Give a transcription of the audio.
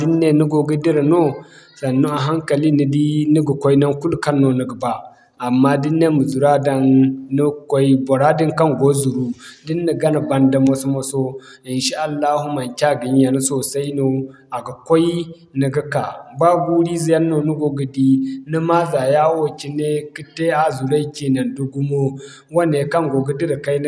da ni ne ni go ga dira no, sannu a haŋkali ni di ni ga koy naŋkul kaŋ no ni ga ba. Amma da ni ne ma zura daŋ, ni ga koy bora din kaŋ go zuru, da ni na gana banda moso-moso Insha Allahu manci a ga ni yana soosai no a ga koy, ni ga ka. Ba guuri-ze yaŋ no ni go ga di, ni ma za yawo cine, ka te a zuray ciine da gumo wane kaŋ go ga dira